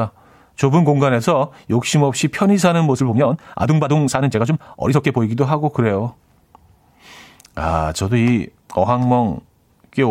좁은 공간에서 욕심 없이 편히 사는 모습을 보면 아둥바둥 사는 제가 좀 어리석게 보이기도 하고 그래요. 아, 저도 이 어항멍 꽤